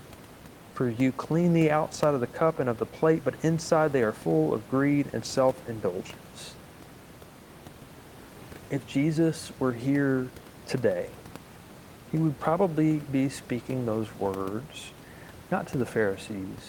For you clean the outside of the cup and of the plate, but inside they are full of greed and self indulgence if Jesus were here today, he would probably be speaking those words not to the Pharisees,